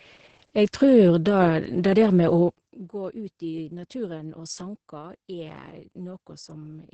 Jeg tror det det der med å gå ut i naturen og sanke er noe som